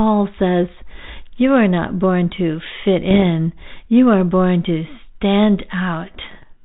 says, you are not born to fit in, you are born to stand out.